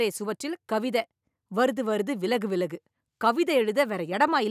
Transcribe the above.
சுவற்றில் கவிதை "வருது வருது, விலகு விலகு", கவிதை எழுத வேற இடமா